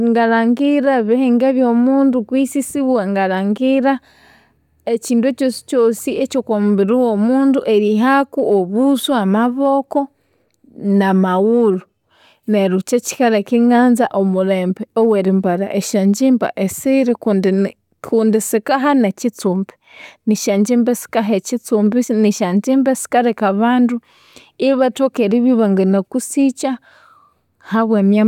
isiwangalhangira ebihinga ebyomundu kwisi isiwangalhangira ekyindu kyosikyosi ekyokwamubiri owomundu erihaku obusu, amaboko, namaghulhu. Neryo kyekikaleka inganza omulembe owerimbalha esyanjimba esiri kundi kundi sikaha nekyitsumbi. Nisyanjimba esikaha ekyitsumbi, nisyanjimba esikaleka abandu ibathoka eribabya ibanginakusikya ahabwa